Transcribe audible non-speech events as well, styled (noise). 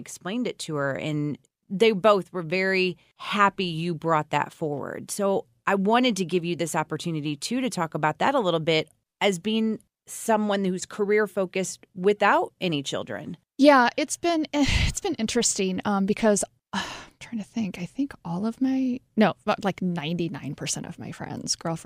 explained it to her. And they both were very happy you brought that forward. So I wanted to give you this opportunity, too, to talk about that a little bit as being someone who's career focused without any children. Yeah, it's been (sighs) it's been interesting um, because uh, trying to think. I think all of my, no, like 99% of my friends,